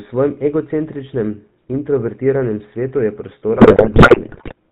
svojem egocentričnem, introvertiranem svetu je prostora le zanje.